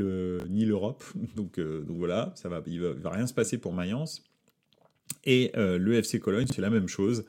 ni l'Europe. Donc, voilà, ça il va, va rien se passer pour Mayence. Et le FC Cologne, c'est la même chose.